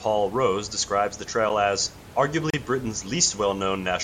Paul Rose describes the trail as "arguably Britain's least well-known national